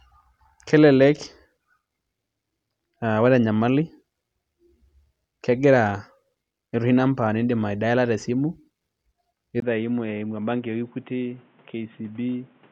Kelelek aa ore enyamali kegira eeta oshi number niindim aidiala te simu either eimu embenki e Equity, KCB,